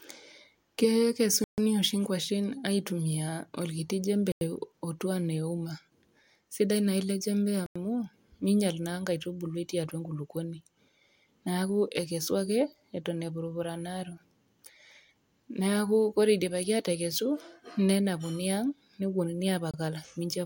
Kekesuni oshi nkwashen aitumia olkiti jembe otiu ena euma. Sidai nai le jembe amu, minyal na nkaitubulu etii atua nkulukuoni. Neeku ekesu ake eton epurupuranaro. Neeku ore idipaki atekesu, nena puni ang',neponunui apakal mincho